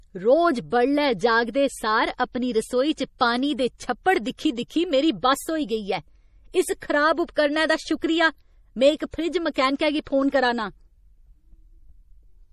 रोज बडलै जागदे सार अपनी रसोई च पानी दे छप्पड़ दिक्खी दिक्खी मेरी बस होई गेई ऐ। इस खराब उपकरणै दा शुक्रिया! में इक फ्रिज मैकेनिकै गी फोन करा ना आं।